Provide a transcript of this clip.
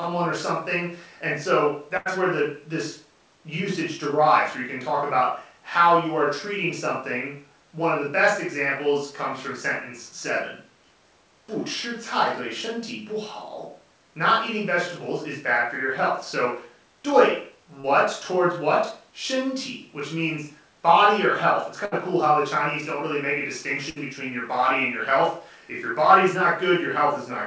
or something. And so that's where the this usage derives, where you can talk about how you are treating something. One of the best examples comes from sentence seven. 不吃菜对身体不好. Not eating vegetables is bad for your health. So, 对 what towards what? 身体, which means body or health. It's kind of cool how the Chinese don't really make a distinction between your body and your health. If your body's not good, your health is not